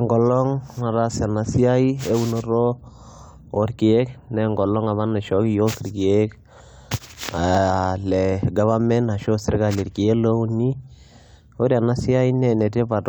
enkolong' nataasa ena siai eunoto orkeek nee eng'olong' apa naishooki iyiok irkeek aa lee government ashu sirkali irkeek loouni. Ore ena siai nee ene tipat